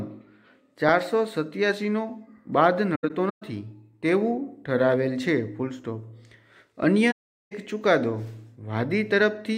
ચારસો સત્યાસીનો બાદ નડતો નથી તેવું ઠરાવેલ છે ફૂલસ્ટોપ અન્ય એક ચુકાદો વાદી તરફથી